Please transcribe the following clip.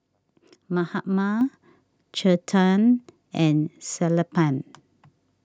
Mahatma Chetan and Sellapan